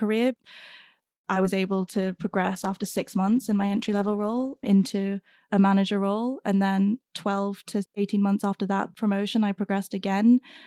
career. I was able to progress after six months in my entry level role into a manager role. And then 12 to 18 months after that promotion, I progressed again